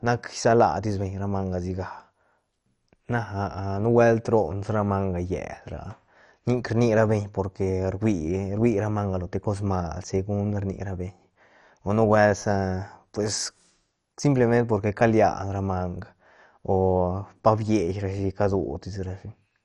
nac sialatis beñ ra manga siga na nubuelt ronsa ra manga llél ra nic rni rabeñ porque rui- rui ra manga lo te cos mal segun rni ra beñ o nu buelt sa pues simplement por que calia ra manga o ba bierashi cadu tis rashi